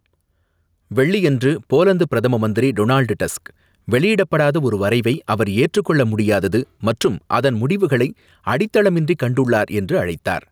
வெள்ளியன்று, போலந்து பிரதம மந்திரி டொனால்ட் டஸ்க், வெளியிடப்படாத ஒரு வரைவை அவர் ஏற்றுக்கொள்ள முடியாதது மற்றும் அதன் முடிவுகளை அடித்தளமின்றி கண்டுள்ளார் என்று அழைத்தார்.